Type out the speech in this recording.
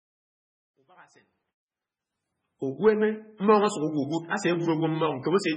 ubaksen, unweme mmong asuk ugugud, agud agwo mmong ntom ase